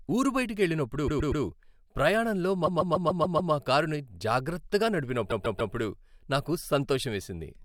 ఊరు బయటకు వెళ్ళినప్పుడు ప్రయాణంలో మా కారును జాగ్రత్తగా నడిపినప్పుడు నాకు సంతోషమేసింది.